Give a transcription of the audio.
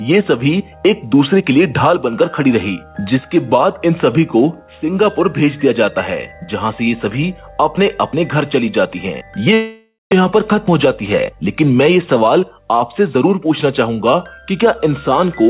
ये सभी एक दूसरे के लिए ढाल बनकर खड़ी रही जिसके बाद इन सभी को सिंगापुर भेज दिया जाता है जहाँ से ये सभी अपने अपने घर चली जाती हैं। ये यहाँ पर खत्म हो जाती है लेकिन मैं ये सवाल आपसे जरूर पूछना चाहूंगा कि क्या इंसान को